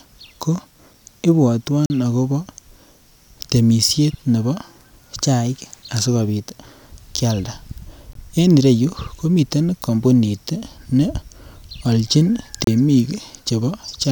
ko ibwotwon akobo temishet nebo chaik asikopit Kialda. En ireyuu komiten kompunit tii ne olchin temik chebo